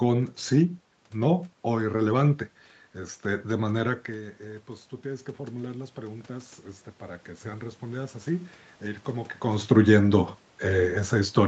con sí, no o irrelevante. Este, de manera que eh, pues tú tienes que formular las preguntas este, para que sean respondidas así e ir como que construyendo eh, esa historia.